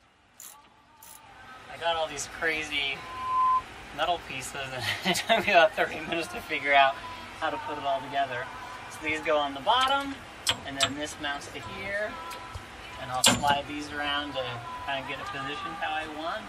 got all these crazy metal pieces and it took me about 30 minutes to figure out how to put it all together. So these go on the bottom and then this mounts to here and I'll slide these around to kind of get it positioned how I want.